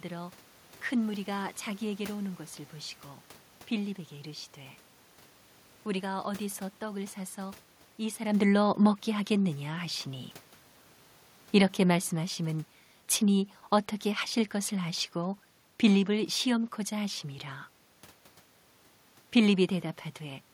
들어 큰 무리가 자기에게로 오는 것을 보시고 빌립에게 이르시되 우리가 어디서 떡을 사서 이 사람들로 먹게 하겠느냐 하시니 이렇게 말씀하심은 친히 어떻게 하실 것을 아시고 빌립을 시험코자 하심이라 빌립이 대답하되